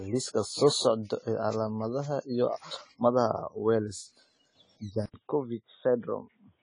liiska soo socda ee calaamadaha iyo calaamadaha Wells Jankovic syndrome.